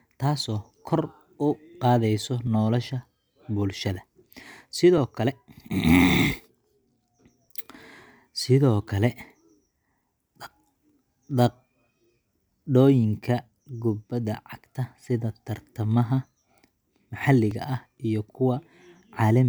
taasoo kor u qaadaysa nolosha bulshada. Sidoo kale, dhacdooyinka kubadda cagta sida tartamada maxalliga ah iyo kuwa caalamiga